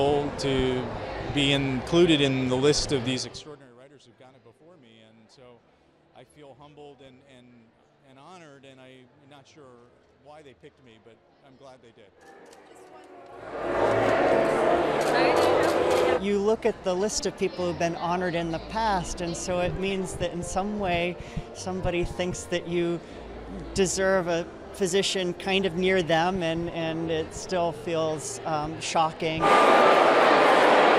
deal to be included in the list of these extraordinary writers who've gotten it before me. And so I feel humbled and, and, and honored, and I'm not sure why they picked me, but I'm glad they did. You look at the list of people who've been honored in the past, and so it means that in some way somebody thinks that you deserve a physician kind of near them, and, and it still feels um, shocking.